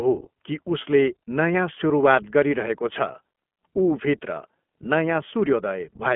हो कि उसले नयाँ सुरुवात गरिरहेको छ, ऊभित्र नयाँ सूर्योदय